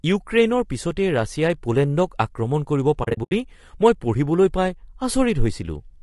ইউক্ৰেইনৰ পিছতে ৰাছিয়াই পোলেণ্ডক আক্ৰমণ কৰিব পাৰে বুলি মই পঢ়িবলৈ পাই আচৰিত হৈছিলো।